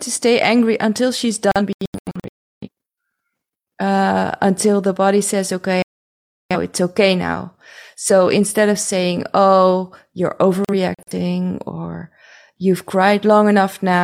to stay angry until she's done being angry. Uh, until the body says, okay, It's okay now. So instead of saying, oh, you're overreacting or you've cried long enough